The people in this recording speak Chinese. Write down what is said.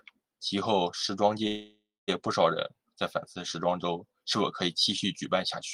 及后时装界不少人在反思时装周是否可以继续举办下去